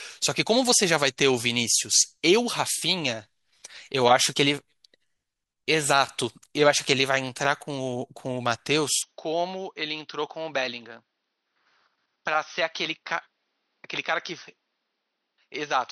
Só que como você já vai ter o Vinícius e o Rafinha, Eu acho que ele. Exato. Eu acho que ele vai entrar com o, com o Matheus como ele entrou com o Bellingham. Pra ser aquele, ca... aquele cara que. Exato,